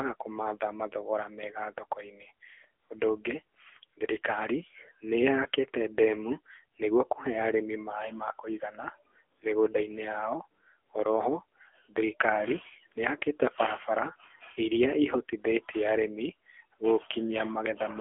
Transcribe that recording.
maga kũmatha mathogora mega thoko-inĩ. Undũ ũngĩ, thirikari nĩyakĩte ndemu nĩguo kũhe arĩmi maĩ ma kũigana mĩgũndainĩ yao. Oroho thirikari nĩyakĩte barabara iria ihotithĩtie arĩmi gũkinyia magetha